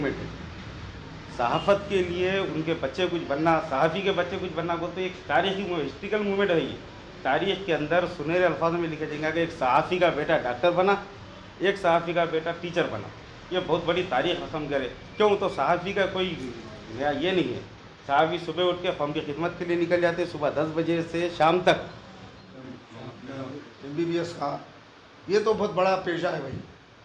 moment है सहाफ़त के लिए उनके बच्चे कुछ बनना सहाफ़ी के बच्चे कुछ बनना को तो एक तारीखी हिस्ट्रिकल मूवमेंट है ये तारीख के अंदर सुनहरे अल्फाज में लिखा जाएगा कि एक सहाफ़ी का बेटा डॉक्टर बना एक सहाफ़ी का बेटा टीचर बना ये बहुत बड़ी तारीख रसम करे क्यों तो सहाफ़ी का कोई ये नहीं है सहाफ़ी सुबह उठ के फॉर्म की खिदमत के लिए निकल जाते सुबह दस बजे से शाम तक एम बी बी एस का ये तो बहुत बड़ा पेशा है भाई